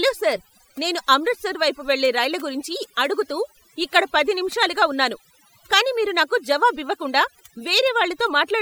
Hello sir! నేను అమృత్సర్ వైపు వెళ్ళే రైళ్ల గురించి అడుగుతూ ఇక్కడ పది నిమిషాలుగా ఉన్నాను, కానీ మీరు నాకు జవాబివ్వకుండా, వేరే వాళ్లతో